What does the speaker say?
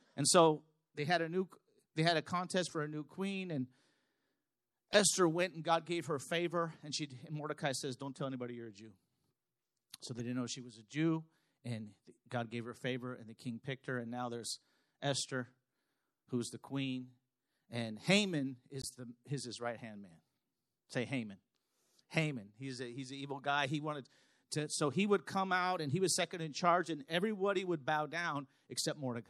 And so they had a new they had a contest for a new queen and Esther went and God gave her favor and she Mordecai says don't tell anybody you're a Jew. So they didn't know she was a Jew, and God gave her favor, and the king picked her. And now there's Esther, who's the queen, and Haman is the his right hand man. Say Haman, Haman. He's a, he's an evil guy. He wanted to, so he would come out, and he was second in charge, and everybody would bow down except Mordecai,